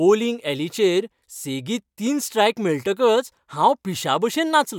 Bowling यॅलिचेर सेगीत तीन स्ट्रायक मेळटकच हांव पिश्यांभशेन नाचलों.